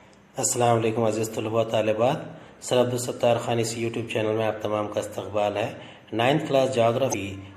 असलम अज़ीज़ तलबा तलबात सर अब्दुलसत्तार खान इस YouTube channel में आप तमाम का इस्तबाल है नाइन्थ क्लास जोग्राफ़ी